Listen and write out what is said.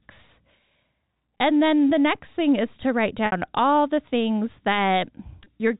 sucks. And then the next thing is to write down all the things that you're